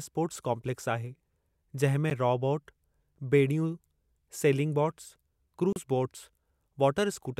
sports complex आहे, जंहिं में रॉ बॉट, ॿेड़ियूं, sailing boats, cruise boats, water scooter